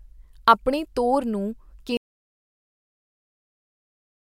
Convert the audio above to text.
ਆਪਣੀ ਤੋਰ ਨੂੰ ਕਿਵੇਂ